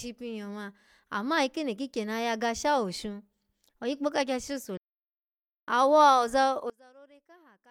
pin yoma amma ayi kene kikyeni ayaha shahoshu oyikpo kakyashi sola awa-oza-ozarore kahe ka